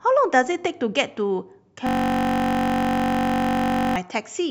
how long does it take to get to Calvary by taxi